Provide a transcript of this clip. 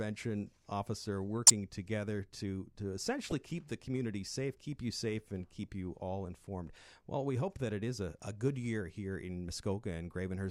prevention officer working together to, to essentially keep the community safe, keep you safe, and keep you all informed. Well, we hope that it is a, a good year here in Muskoka and Gravenhurst.